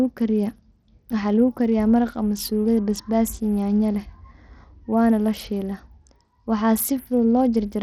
lugu kariya sugada ama maraqa basbas nyaanya leh, wana lashiila waxaa si fudud loo jarjaraa